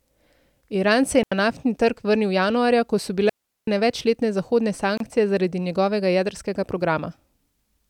Iran se je na naftni trg vrnil januarja, ko so bile ukinjene večletne zahodne sankcije zaradi njegovega jedrskega programa.